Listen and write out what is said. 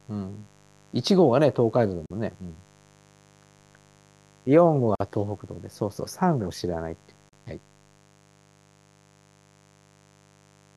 うん。1号がね、東海道だもんね。うん。4号は東北道で、そうそう、3号知らないっていう。はい。